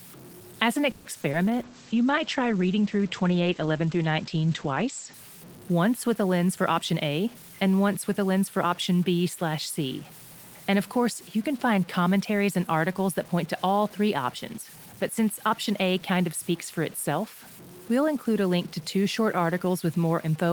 As an experiment, you might try reading through 28, 11 through 19 twice, once with a lens for option A, and once with a lens for option B slash C. And of course, you can find commentaries and articles that point to all three options, but since option A kind of speaks for itself, we'll include a link to two short articles with more info